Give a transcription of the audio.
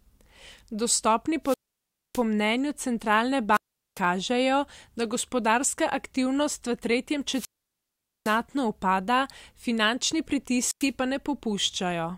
Dostopni mnenju centralne kažejo, da gospodarska aktivnost v tretjem znatno upada, finančni pritiski pa ne popuščajo.